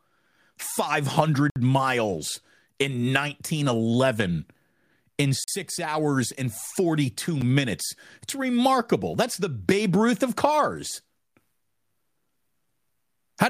500 miles in 1911 in six hours and 42 minutes. It's remarkable. That's the Babe Ruth of cars. How